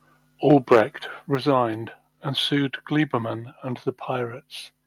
Albrecht resigned and sued Glieberman and the Pirates.